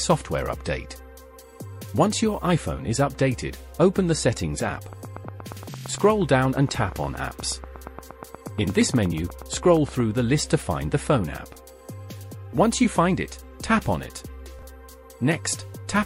Software Update. Once your iPhone is updated, open the Settings app. Scroll down and tap on Apps. In this menu, scroll through the list to find the phone app. Once you find it, tap on it. Next, tap